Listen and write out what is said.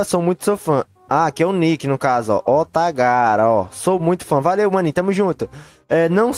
sou muito seu fã. Ah, aqui é o Nick, no caso, ó. Otagara, ó. Sou muito fã. Valeu, maninho. Tamo junto. É, não